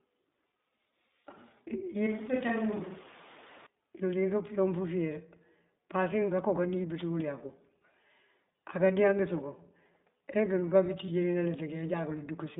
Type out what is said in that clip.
Iŋi ilëtani yunk iyël wí këpeewun pëfíir pasëk kooko kaníib ţí ulefu. Á ká ndengës kun ajá kuruka keenţíj dí nalët këjá kël dukësi.